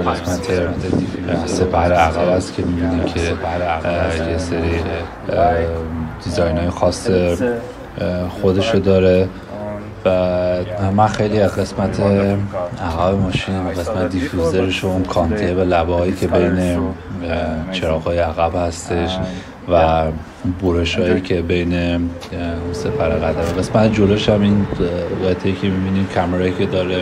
قسمت دیفیوزر و قسمت سپر عقب است که میبینیم که یه سری دیزاین های خاص رو داره و من خیلی از قسمت عقب ماشین و قسمت دیفیوزرش و اون کانته و لبه که بین چراغ های عقب هستش و برش هایی که بین سفر قدم قسمت جلوش هم این قطعه که میبینین کمره که داره